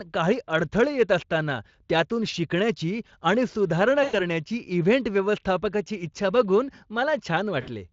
काही अडथळे येत असताना, त्यातून शिकण्याची आणि सुधारणा करण्याची इव्हेंट व्यवस्थापकाची इच्छा बघून मला छान वाटले.